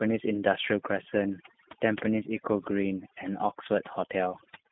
Tampines Industrial Crescent Tampines Eco Green and Oxford Hotel